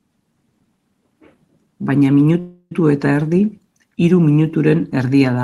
Baina minutu eta erdi, hiru minuturen erdia